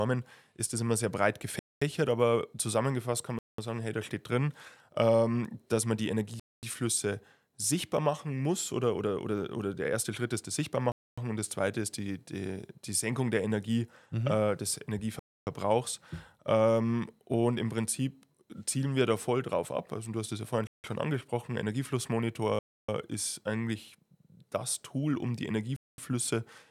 Normen, ist das immer sehr breit gefächert, aber zusammengefasst kann man sagen, hey, da steht drin, ähm, dass man die Energieflüsse sichtbar machen muss oder, oder, oder, oder der erste Schritt ist das sichtbar machen und das zweite ist die, die, die Senkung der Energie, mhm. äh, des Energieverbrauchs. Ähm, und im Prinzip zielen wir da voll drauf ab. Also du hast es ja vorhin schon angesprochen, Energieflussmonitor ist eigentlich das Tool, um die Energieflüsse